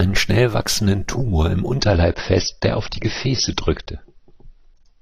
einen schnell wachsenden Tumor im Unterleib fest, der auf die Gefäße drückte.